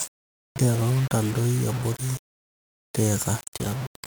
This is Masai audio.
Nteru ntadoi abori(tiika tiabori